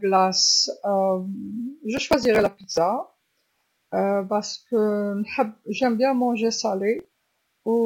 لاكرام نختار البيتزا على خاطرش نحب نحب كثر ناكل المالح و